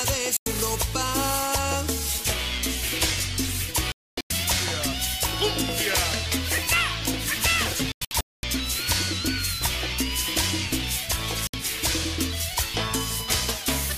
de ropa.